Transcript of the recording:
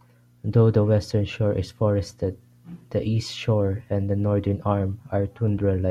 Though the western shore is forested, the east shore and northern arm are tundra-like.